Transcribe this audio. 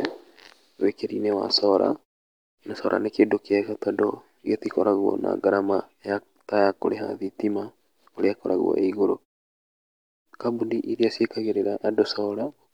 wĩkĩri-inĩ wa solar, na solar nĩ kĩndũ kĩega tondũ gĩtikoragwo na ngarama ya, taya kũrĩha thitima ũrĩa ĩkoragwo ĩ igũrũ, kambũni iria ciĩkagĩrĩra andũ solar